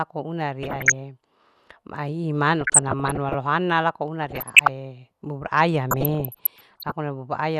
lako une riaie ai manu tanamanu lohana lako une rea ae bubur ayame lakona bubur ayam